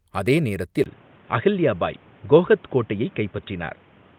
அதே நேரத்தில், அஹில்யா பாய் கோஹத் கோட்டையைக் கைப்பற்றினார்.